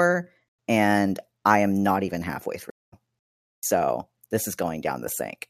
and I am not even halfway through. So this is going down the sink.